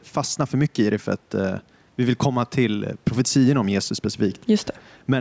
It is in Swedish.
fastna för mycket i det för att eh, vi vill komma till profetian om Jesus specifikt. Just det. Men